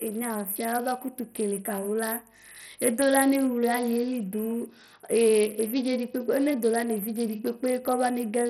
enia faha bakutu kele kawu la, edola newle alielidu ee evidzedikpekpe ledola nevidze dikpekpe kɔbanegɛŋ